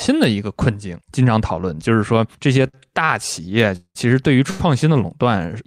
新的一个困境，经常讨论，就是说这些大企业其实对于创新的垄断，